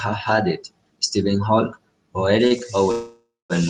Hadid, Steven Holl o Eric Owen